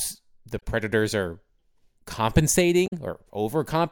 the Predators are compensating or overcompensating